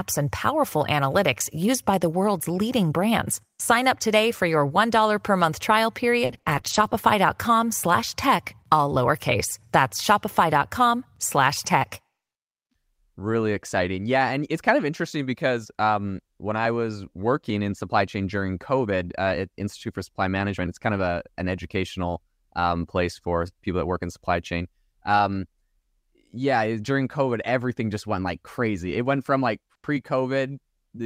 and powerful analytics used by the world's leading brands. Sign up today for your $1 per month trial period at shopify.com slash tech, all lowercase. That's shopify.com slash tech. Really exciting. Yeah, and it's kind of interesting because um, when I was working in supply chain during COVID uh, at Institute for Supply Management, it's kind of a, an educational um, place for people that work in supply chain um, yeah, during COVID, everything just went like crazy. It went from like pre COVID,